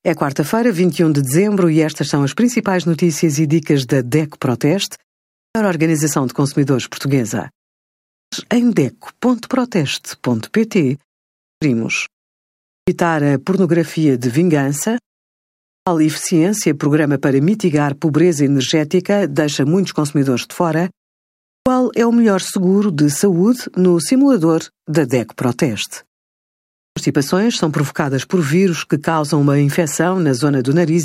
É quarta-feira, 21 de dezembro, e estas são as principais notícias e dicas da DECO Proteste, a maior organização de consumidores portuguesa. Hoje, em DECO.proteste.pt, sugerimos evitar a pornografia de vingança, Vale Eficiência, programa para mitigar pobreza energética, deixa muitos consumidores de fora, qual é o melhor seguro de saúde no simulador da DECO Proteste. constipações são provocadas por vírus que causam uma infecção na zona do nariz